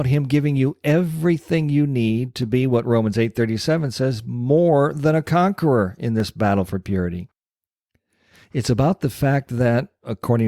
him giving you everything you need to be what Romans eight thirty seven says, more than a conqueror in this battle for purity. It's about the fact that, according